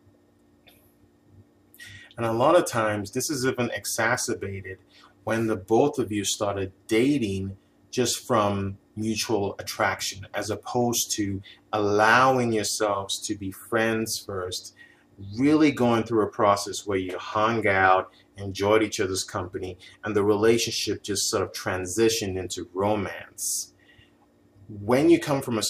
And a lot of times, this is even exacerbated when the both of you started dating just from mutual attraction, as opposed to allowing yourselves to be friends first, really going through a process where you hung out, enjoyed each other's company, and the relationship just sort of transitioned into romance when you come from a